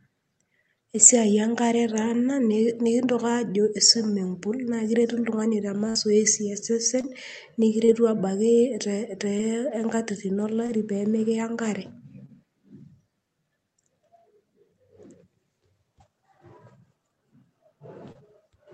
esiaai enkare taa ena nikintoki ajo [cs[swimming pool. naa keret oltungani te masosesi osesen ,nikiretu ebaiki too nkatitin olari pemikiya enkare